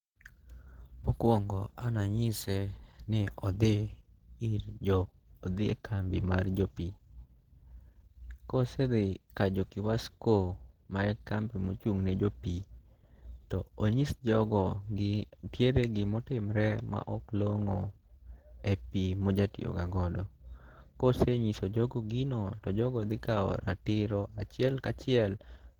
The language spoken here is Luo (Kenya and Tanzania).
Mokuongo' an anyise ni othi ir jo othie kambi mar jo pi, kose thi kajokiwasko mae kambi ma ochung'ne jo pi to onyis jogo ni nitiere gima otimre ma ok longo' e pi moja tiyogagodo, kosenyiso jogo gino to jogo thi kawo ratiro kachiel kachiel